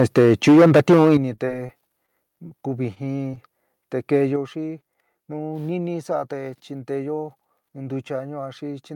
esté chuúnyo ntatiún ini te ku vɨjɨn te keéyo xi nu nɨnɨ sa'a te chintéyo in ntucha yuan xi